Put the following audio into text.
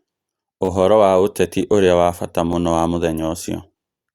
Ũhoro wa ũteti ũrĩa wa bata mũno wa mũthenya ũcio